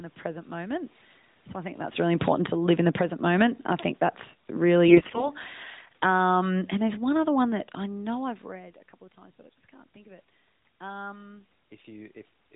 in the present moment. So I think that's really important to live in the present moment. I think that's really useful. Um, and there's one other one that I know I've read a couple of times, but I just can't think of it. Um, if you if